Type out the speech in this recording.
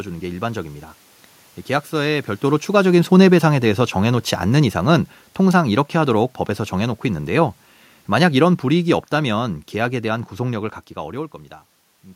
게 일반적입니다. 예, 계약서에 별도로 추가적인 손해배상에 대해서 정해놓지 않는 이상은 통상 이렇게 하도록 법에서 정해놓고 있는데요. 만약 이런 불이익이 없다면 계약에 대한 구속력을 갖기가 어려울 겁니다. 음,